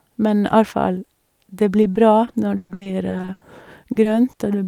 Men, iallfall, det blir bra når det blir grønt, og det